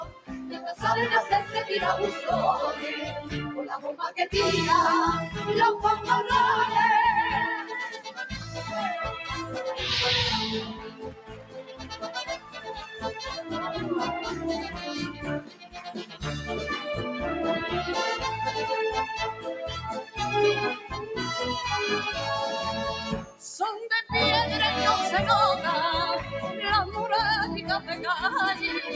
que tira.